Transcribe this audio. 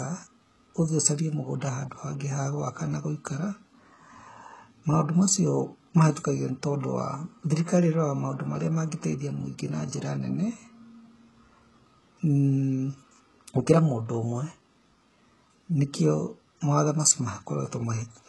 ũthiĩ ũcarie handũ hangĩ ha gwaka na gũikara. Maũndũ macio mahĩtũkagio nĩ tondũ wa, thirikari ĩroraga maũndũ marĩa mangĩteithia mũingĩ na njĩra nene gũkĩra mũndũ ũmwe. Nĩkĩo mawatho macio